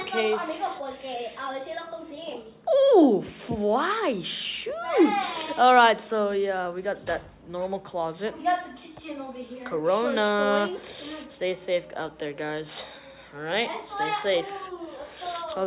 suitcase. Ooh, fly! Shoot! Alright, so yeah, we got that normal closet. We got the kitchen over here. Corona. Stay safe out there, guys. Alright, stay safe. So